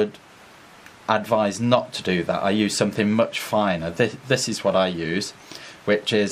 advise not to do that. I use something much finer. This, this is what I use, which is